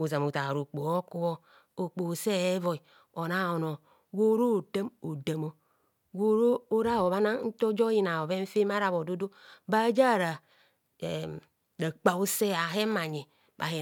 ozamaotara okpo okubho okpo sevoi ona onor gworo dam odamo gworo bhana ntojo yina bhoven fem ara bhodudu baj ara ehm rakpa auseeh ahen bhanyi bhahen